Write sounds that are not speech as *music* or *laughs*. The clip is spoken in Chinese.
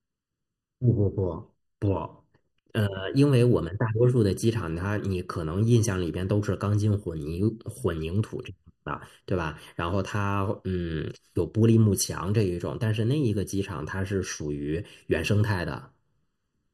*laughs* 不不不不，呃，因为我们大多数的机场它，你可能印象里边都是钢筋混凝混凝土这种的，对吧？然后它，嗯，有玻璃幕墙这一种，但是那一个机场它是属于原生态的。